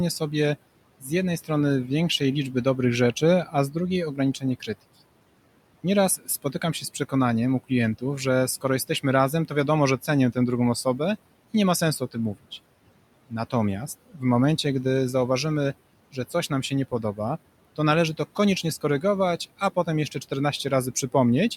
sobie z jednej strony większej liczby dobrych rzeczy, a z drugiej ograniczenie krytyki. Nieraz spotykam się z przekonaniem u klientów, że skoro jesteśmy razem, to wiadomo, że cenię tę drugą osobę i nie ma sensu o tym mówić. Natomiast w momencie, gdy zauważymy, że coś nam się nie podoba, to należy to koniecznie skorygować, a potem jeszcze 14 razy przypomnieć